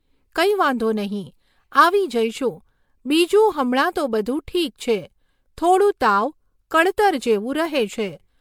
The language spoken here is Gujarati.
કંઈ વાંધો નહીં, આવી જઈશું. બીજું હમણાં તો બધું ઠીક છે, થોડું તાવ, કળતર જેવું રહે છે,